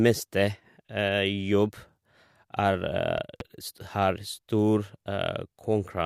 meste jobb er st har stor konkurranse.